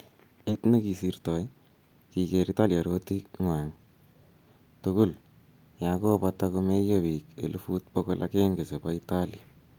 kenyit ne kosirtoi, kiker Italia rotie ng'wang' tugul ya kobata ko meiyo biik elfut bokol agenge chebo italia